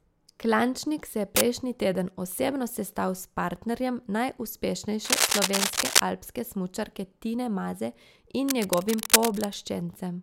Klančnik se je prejšnji teden osebno sestal s partnerjem najuspešnejše slovenske alpske smučarke Tine Maze in njegovim pooblaščencem.